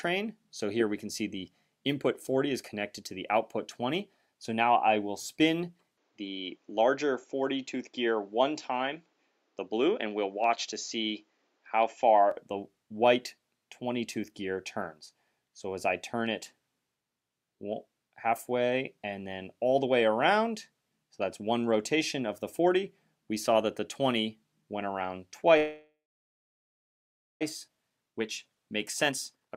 train. So here we can see the input 40 is connected to the output 20. So now I will spin the larger 40 tooth gear one time, the blue, and we'll watch to see how far the white 20 tooth gear turns. So as I turn it halfway and then all the way around, so that's one rotation of the 40, we saw that the 20 went around twice, which makes sense